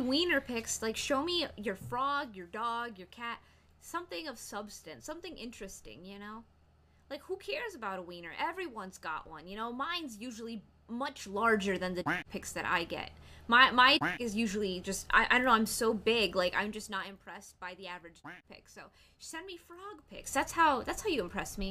wiener pics. Like, show me your frog, your dog, your cat, something of substance, something interesting, you know? Like, who cares about a wiener? Everyone's got one, you know? Mine's usually much larger than the pics that I get. My my is usually just I, I don't know I'm so big like I'm just not impressed by the average pic. So send me frog pics. That's how that's how you impress me.